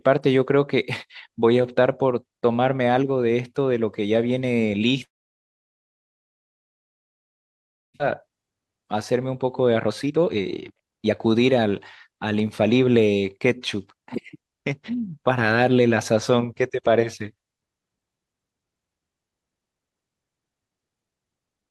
parte yo creo que voy a optar por tomarme algo de esto, de lo que ya viene listo, hacerme un poco de arrocito eh, y acudir al, al infalible ketchup para darle la sazón. ¿Qué te parece?